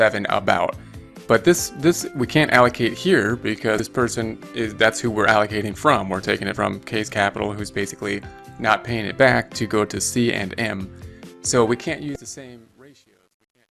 about. But this this we can't allocate here because this person is that's who we're allocating from. We're taking it from K's Capital, who's basically not paying it back, to go to C and M. So we can't use the same ratios. We can't